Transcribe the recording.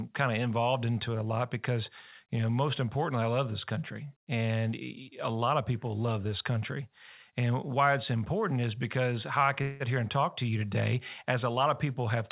kind of involved into it a lot because, you know, most importantly, I love this country, and a lot of people love this country. And why it's important is because how I can sit here and talk to you today, as a lot of people have